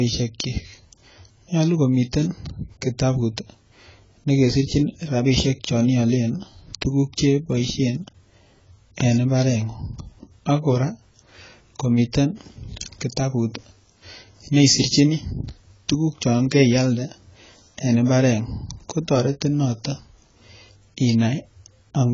rabisiek nyolu komiten kitabut ne kesirchin rabisiek chon ialen tuguk Che boisien en mbarengung ak kora komiten kitabut ne isirchini tuguk chon kerialde en mbarengung ko toretin noton inai